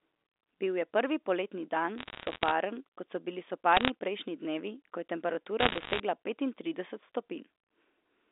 Bil je prvi poletni dan, soparen, kot so bili soparni prejšnji dnevi, ko je temperatura dosegla petintrideset stopinj.